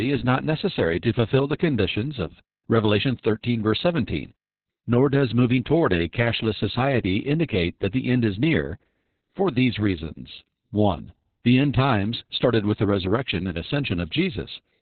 is not necessary to fulfill the conditions of Revelation 13, verse 17, nor does moving toward a cashless society indicate that the end is near, for these reasons. 1. The end times started with the resurrection and ascension of Jesus.